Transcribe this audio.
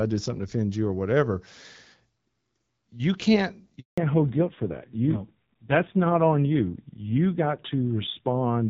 I did something to offend you, or whatever, you can't you can't hold guilt for that. You no. that's not on you. You got to respond